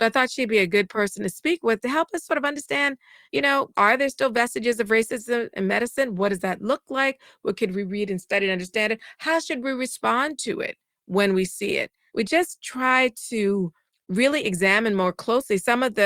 I thought she'd be a good person to speak with to help us sort of understand, you know, are there still vestiges of racism in medicine? What does that look like? What could we read and study and understand it? How should we respond to it when we see it? We just try to really examine more closely some of